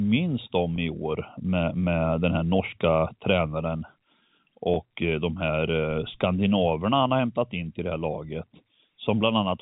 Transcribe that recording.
minst om i år med, med den här norska tränaren och eh, de här eh, skandinaverna han har hämtat in till det här laget som bland annat